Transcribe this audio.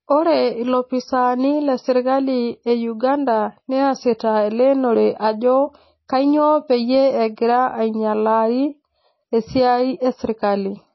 Ore ilopiisaani le sirkali e Uganda neesita eleenore ajo kanyio peyio egira ainyialaa esiai esirkali